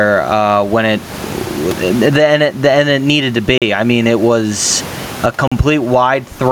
uh, when it then it, and it needed to be. I mean, it was a complete wide